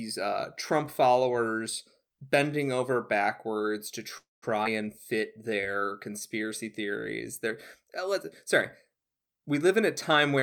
these uh, Trump followers bending over backwards to try and fit their conspiracy theories. Their uh, sorry, we live in a time